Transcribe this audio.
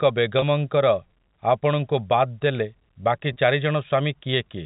ବେଗମଙ୍କର ଆପଣଙ୍କୁ ବାଦ୍ ଦେଲେ ବାକି ଚାରି ଜଣ ସ୍ୱାମୀ କିଏ କିଏ।